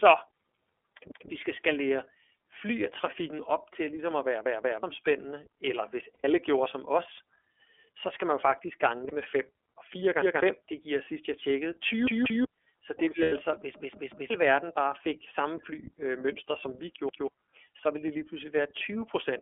Så hvis vi skal skalere flytrafikken op til ligesom at være verdensomspændende, eller hvis alle gjorde som os, så skal man jo faktisk gange det med 5. Og 4 gange 5, det giver sidst jeg tjekkede 20. Så det vil altså, hvis, hvis hele verden bare fik samme flymønster, øh, som vi gjorde, så vil det lige pludselig være 20%